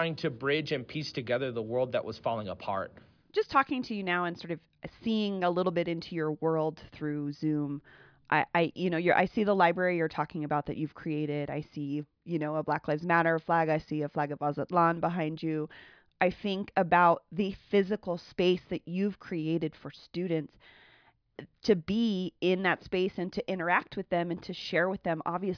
to bridge and piece together the world that was falling apart. Just talking to you now and sort of seeing a little bit into your world through Zoom, I, I you know you I see the library you're talking about that you've created. I see you know a Black Lives Matter flag. I see a flag of Aztlan behind you. I think about the physical space that you've created for students to be in that space and to interact with them and to share with them obviously